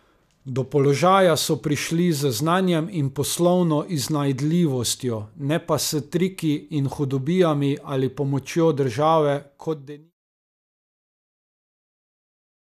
Do položaja so prišli z znanjem in poslovno iznajdljivostjo, ne pa s triki in hudobijami ali pomočjo države, kot denimo Zidarjeva kompanija.